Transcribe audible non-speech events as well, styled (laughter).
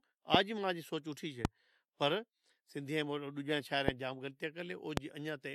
آج بھی سوچو پر سندھی (unintelligible)